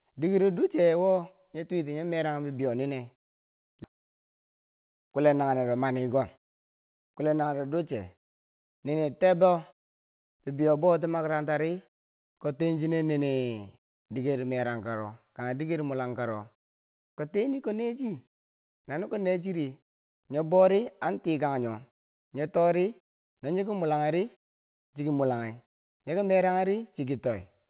Dikero duche wo nyi chwiti nyi merang bibeiyo nine kulen nanghenero mani gwam kulen nayerero duche nini tebbo bibeiyo bouti makaranta ri, ko tenchinen nini diker merankaro kanghe diker mulangkako ko teni ko nechi nano konechiri, nyi bori antikangnyo nyitori no nyeki mulanghiri, chiki mulanghi nyiki meranghiri, chikitoi